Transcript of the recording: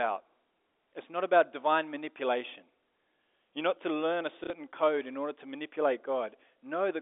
about. It's not about divine manipulation. You're not to learn a certain code in order to manipulate God. Know that